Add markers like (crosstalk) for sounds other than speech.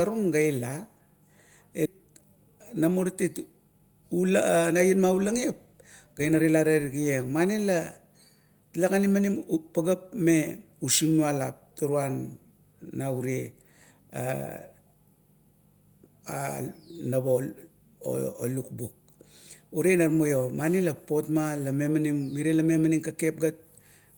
osagarung gaila, ila na muritit ulanhh naian ma ulangip ga inar ila terigieng mani la talegan imanim pagap me using nualap toruan na ure (hesitation) nap o lukbuk, ure inar muio. Mani la papot ma mime la memaing kekep gat